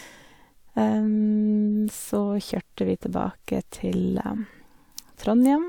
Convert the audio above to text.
Så kjørte vi tilbake til Trondhjem.